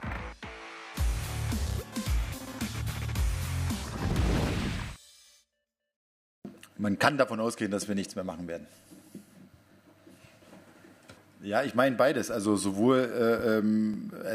Man kann davon ausgehen, dass wir nichts mehr machen werden. Ja, ich meine beides. Also sowohl äh, ähm,